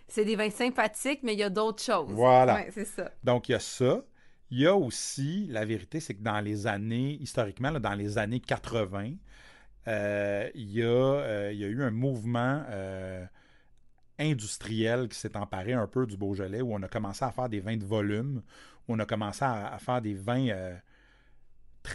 c'est des vins sympathiques, mais il y a d'autres choses. Voilà. c'est ça. Donc il y a ça. Il y a aussi, la vérité, c'est que dans les années, historiquement, dans les années 80, euh, il, y a, euh, il y eu un mouvement euh, industriel qui s'est emparé un peu du Beaujolais, où on a commencé à faire des vins de volume, où on a commencé à, faire des vins euh,